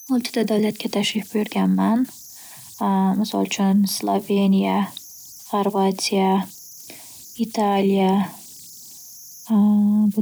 Oltita davlatga tashrif buyurganman. Misol uchun: Sloveniya, Xorvatiya, Italiya,